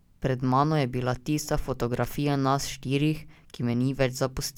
Pred mano je bila tista fotografija nas štirih, ki me ni več zapustila.